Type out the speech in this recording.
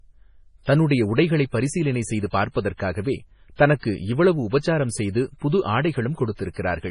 தன்னுடைய உடைகளைப் பரிசீலனை செய்து பார்ப்பதற்காகவே தனக்கு இவ்வளவு உபசாரம் செய்து புது ஆடைகளும் கொடுத்திருக்கிறார்கள்.